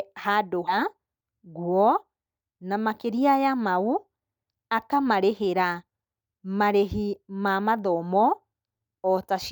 handũ nguo, na makĩria ya mau, akamarĩhĩra marĩhi ma mathomo o ta